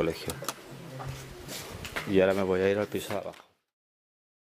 colegio y ahora me voy a ir al piso de abajo